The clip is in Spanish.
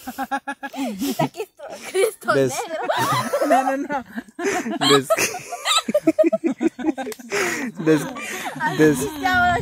Está Cristo negro. No, no, no. Des... Des... Des...